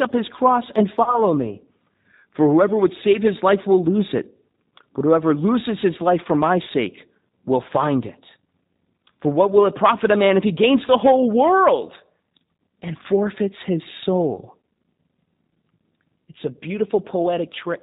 up his cross and follow me. For whoever would save his life will lose it, but whoever loses his life for my sake will find it. For what will it profit a man if he gains the whole world and forfeits his soul? It's a beautiful poetic tri-